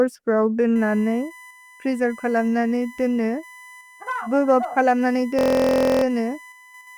स्प्रओ देन् नने, फ्रिजर् खलम् नने देने, बुल्बप् खलम् नने देने। नकव्